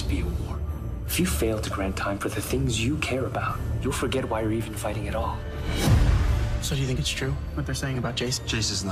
be a war. If you fail to grant time for the things you care about, you'll forget why you're even fighting at all. So do you think it's true, what they're saying about Jace? Jace is not